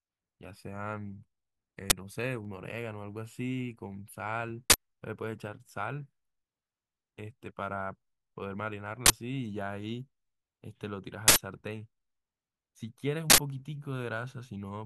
ya sean, eh, no sé, un orégano o algo así, con sal. Le puedes echar sal, este, para poder marinarla así y ya ahí, este, lo tiras al sartén. Si quieres un poquitico de grasa, si no,